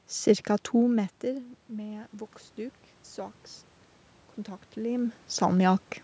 Cirka to meter med voksduk, saks, kontaktlim, salmiakk.